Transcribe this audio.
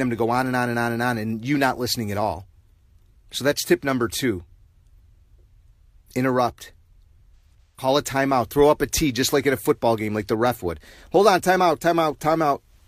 them to go on and on and on and on and you not listening at all. So that's tip number two interrupt. Call a timeout. Throw up a T, just like at a football game, like the ref would. Hold on, timeout, timeout, timeout.